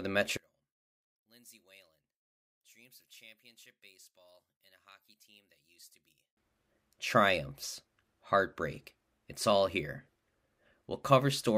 the Metrodome, Lindsay Whalen, dreams of championship baseball and a hockey team that used to be, triumphs, heartbreak. It's all here. We'll cover stories